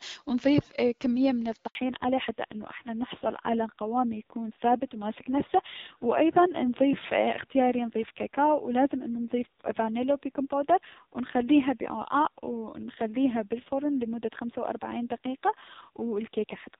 و نضيف كمية من الطحين حتى انو احنا نحصل على قوام يكون ثابت و ماسك نفسه و ايضا نضيف اختياري نضيف كاكاو و لازم نضيف فانيلا و بيكنج باودر و نخلينا بوععاء و نخليها بالفرن لمدة خمسة و اربعين دقيقة و الكيكة حتكون